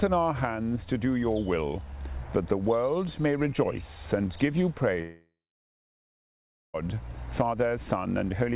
our hands to do your will that the world may rejoice and give you praise. God, Father, Son, and Holy